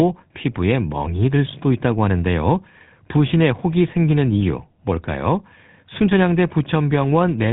피부에 멍이 들 수도 있다고 하는데요. 부신에 혹이 생기는 이유 뭘까요? 순천향대 부천병원